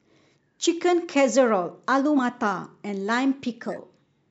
Chicken Casserole Alu Matar and Lime Pickle